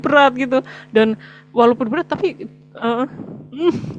berat gitu. Dan walaupun berat tapi eh, mm,